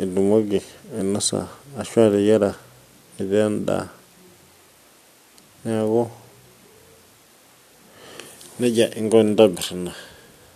itumoki ainosa, ashu ateyiara, ainosa etaa edaa. neeku nejia inko enintobir ina.